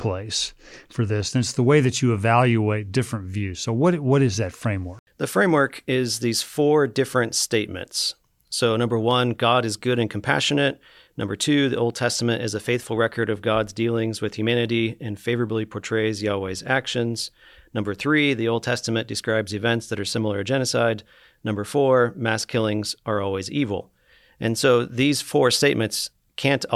place for this, and it's the way that you evaluate different views. So, what what is that framework? The framework is these four different statements. So, number one, God is good and compassionate. Number two, the Old Testament is a faithful record of God's dealings with humanity and favorably portrays Yahweh's actions. Number three, the Old Testament describes events that are similar to genocide. Number four, mass killings are always evil. And so these four statements can't